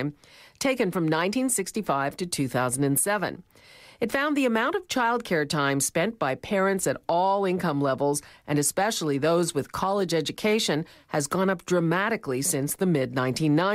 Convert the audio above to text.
taken from 1965 to 2007. It found the amount of childcare time spent by parents at all income levels, and especially those with college education, has gone up dramatically since the mid 1990s.